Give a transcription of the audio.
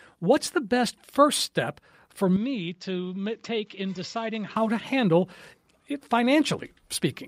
What's the best first step for me to take in deciding how to handle it financially speaking?